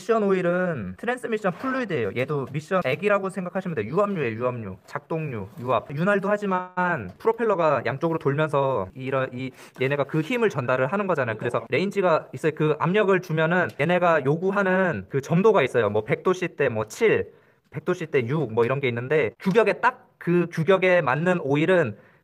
미션 오일은 트랜스미션 플루이드예요. 얘도 미션 액이라고 생각하시면 돼요. 유압류예요. 유압류, 작동류, 유압. 윤활도 하지만 프로펠러가 양쪽으로 돌면서 이런 이 얘네가 그 힘을 전달을 하는 거잖아요. 그래서 레인지가 있어요. 그 압력을 주면은 얘네가 요구하는 그 점도가 있어요. 뭐 100도씨 때 뭐 7, 100도씨 때 6 뭐 이런 게 있는데 규격에 딱 그 규격에 맞는 오일은